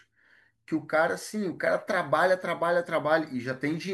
que o cara, assim, o cara trabalha, trabalha, trabalha e já tem